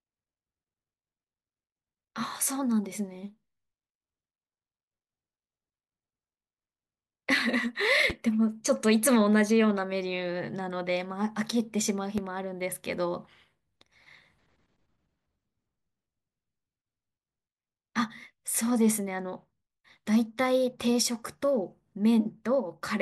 あ、そうなんですね。でも、ちょっといつも同じようなメニューなので、まあ、飽きてしまう日もあるんですけど、あ、そうですね、あの、大体定食と麺とカ